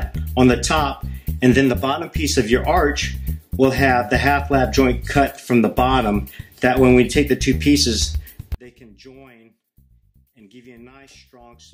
on the top and then the bottom piece of your arch will have the half lap joint cut from the bottom that when we take the two pieces, they can join and give you a nice strong